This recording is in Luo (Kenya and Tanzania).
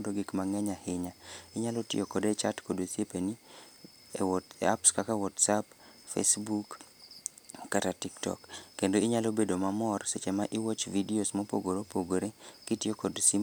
godo gik mang'eny ahinya. Inyalo tiyo kode e chat kod osiepeni, e e apps kaka WhatsApp, Facebook kata TikTok kendo inyalo bedo mamor seche ma i watch videos ma opogore opogore kitiyo kod sim